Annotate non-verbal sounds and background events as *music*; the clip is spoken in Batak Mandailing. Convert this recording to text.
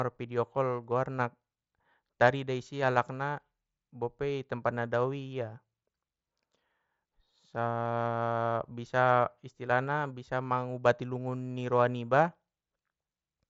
marvideo kol guarna, tarida isi alakna bope i tempat na daoia, sa *hesitation* bisa *hesitation* istilahna bisa mangubati lungun ni roha niba,